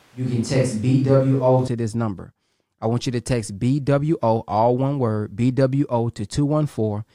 you can text BWO to this number. I want you to text BWO, all one word, BWO to 214